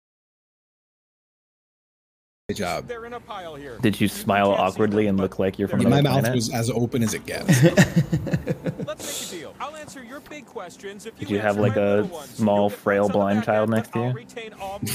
great job. Did you smile awkwardly and look like you're from? Yeah, my mouth was as open as it gets. Let's make a deal. I'll answer your big questions if you Did you have like a small, frail, blind child next to you?